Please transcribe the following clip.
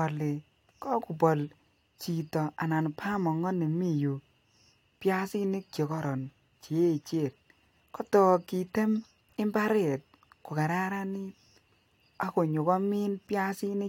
ole kokobol chito anan bamoko ni Mii yuu piasinik chekoron cheyechen kotok kiten imbaret ko kararanit ak konyo komin piasinik